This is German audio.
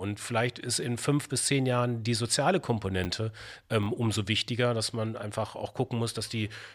Und vielleicht ist in fünf bis zehn Jahren die soziale Komponente ähm, umso wichtiger, dass man einfach auch gucken muss, dass die,